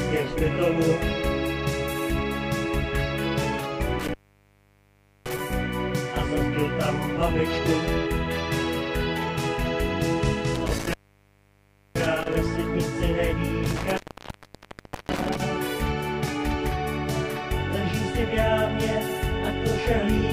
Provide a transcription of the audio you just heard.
z bytovu. a zazdil tam babičku ve světnici si nedýchá. Leží si v jámě a koše